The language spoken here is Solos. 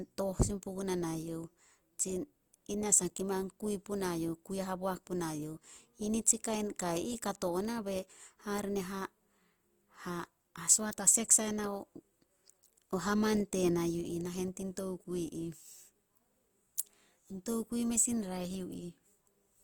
tooh sin puguna nai youh, tsi i nasah ke mei kui punai youh, kui haboak punai youh. Yi nitsi kain ka ih kato na be ha- ha hasoat hasek sai nao haman tena nahen tin tokui ih. In tokui mes in raeh yu ih.